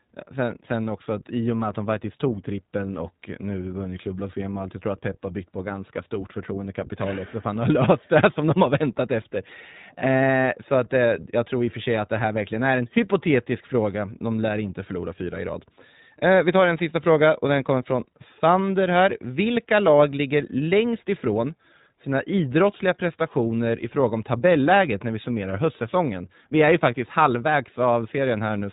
Sen, sen, också att i och med att de faktiskt tog trippeln och nu vunnit klubblags-VM och allt, jag tror att Pepp har byggt på ganska stort förtroendekapital också för han har löst det här som de har väntat efter. Eh, så att eh, jag tror i och för sig att det här verkligen är en hypotetisk fråga, de lär inte förlora fyra i rad. Eh, vi tar en sista fråga och den kommer från Sander här. Vilka lag ligger längst ifrån sina idrottsliga prestationer i fråga om tabelläget när vi summerar höstsäsongen. Vi är ju faktiskt halvvägs av serien här nu